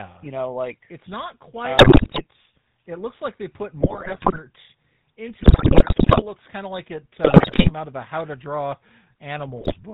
you know like it's not quite um, it's it looks like they put more effort into it but it still looks kind of like it uh, came out of a how to draw animals